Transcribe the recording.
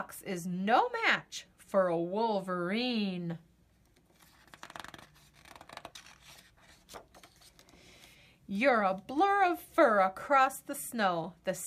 is no match for a wolverine. You're a blur of fur across the snow. The